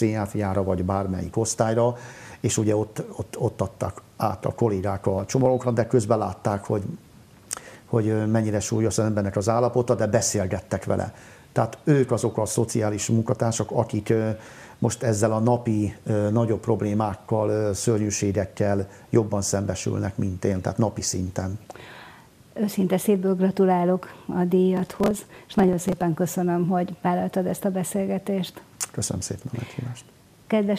pszichiátriára, vagy bármelyik osztályra, és ugye ott, ott, ott adtak át a kollégák a csomagokra, de közben látták, hogy, hogy mennyire súlyos az embernek az állapota, de beszélgettek vele. Tehát ők azok a szociális munkatársak, akik most ezzel a napi nagyobb problémákkal, szörnyűségekkel jobban szembesülnek, mint én, tehát napi szinten. Őszinte szívből gratulálok a díjathoz, és nagyon szépen köszönöm, hogy vállaltad ezt a beszélgetést. Köszönöm szépen a meghívást. Kedves